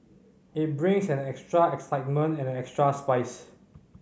it brings an extra excitement and an extra spice